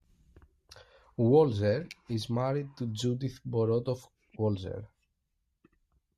Walzer is married to Judith Borodovko Walzer.